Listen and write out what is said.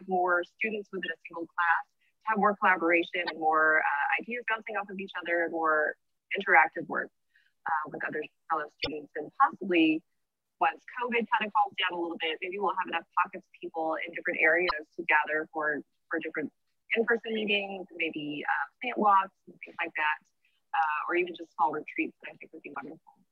more students within a single class, to have more collaboration and more uh, ideas bouncing off of each other and more interactive work uh, with other fellow students. And possibly once COVID kind of calms down a little bit, maybe we'll have enough pockets of people in different areas to gather for, for different in-person meetings, maybe uh, plant walks and things like that uh, or even just small retreats, I think would be wonderful.